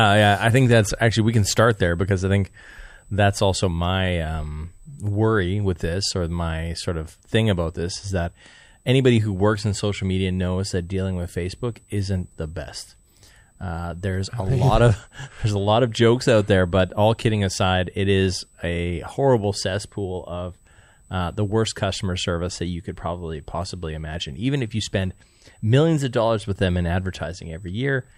yeah. I think that's actually we can start there because I think that's also my um, worry with this, or my sort of thing about this, is that anybody who works in social media knows that dealing with Facebook isn't the best. Uh, there's a lot of there's a lot of jokes out there, but all kidding aside, it is a horrible cesspool of uh, the worst customer service that you could probably possibly imagine. Even if you spend millions of dollars with them in advertising every year.